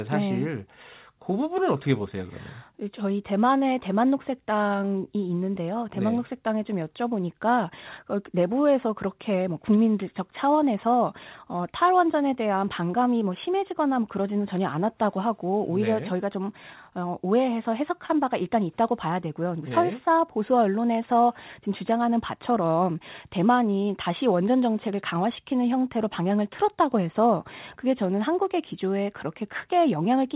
사실. 네. 그 부분은 어떻게 보세요, 그러면? 네, 저희 대만에 대만 녹색당이 있는데요. 대만 네. 녹색당에 좀 여쭤보니까 어, 내부에서 그렇게 뭐 국민들적 차원에서 어, 탈원전에 대한 반감이 뭐 심해지거나 뭐 그러지는 전혀 않았다고 하고 오히려 네. 저희가 좀 어, 오해해서 해석한 바가 일단 있다고 봐야 되고요. 네. 설사 보수와 언론에서 지금 주장하는 바처럼 대만이 다시 원전 정책을 강화시키는 형태로 방향을 틀었다고 해서 그게 저는 한국의 기조에 그렇게 크게 영향을